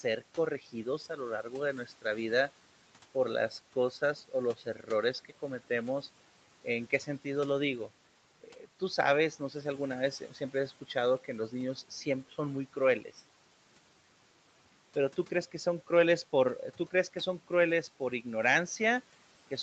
ser corregidos a lo largo de nuestra vida? por las cosas o los errores que cometemos. ¿En qué sentido lo digo? Eh, tú sabes, no sé si alguna vez siempre has escuchado que los niños siempre son muy crueles, pero tú crees que son crueles por, eh, tú crees que son crueles por ignorancia, que